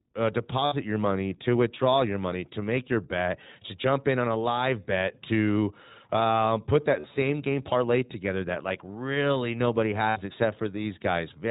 uh, deposit your money, to withdraw your money, to make your bet, to jump in on a live bet, to um, put that same game parlay together that like really nobody has except for these guys. Very